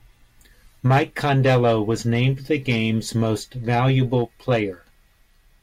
Mike Condello was named the game's Most Valuable Player.